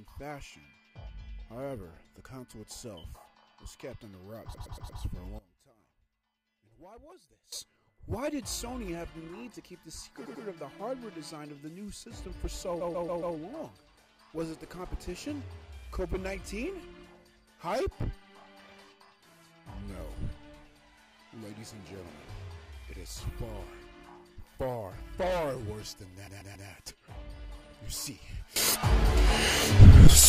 fashion. However, the console itself was kept under wraps for a long time. And why was this? Why did Sony have the need to keep the secret of the hardware design of the new system for so long? Was it the competition? COVID 19? Hype? No. Ladies and gentlemen, it is far far, far worse than that. You see,